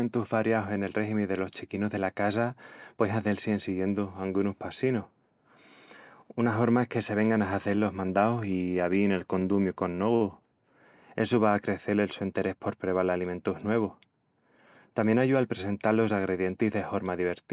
alimentus variaus en el régimi delos chiquinus dela casa puei hazel-si en siguiendu angunus passinus. Una horma es que se vengan a hazel los mandaus i aviin el condumiu con nogu. Essu va a acrecel el su enterés por preval alimentus nuevus. Tamién ayúa el presental los agredientis de horma divertía,